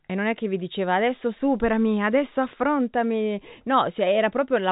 e non è che vi diceva adesso superami, adesso affrontami, no, cioè, era proprio la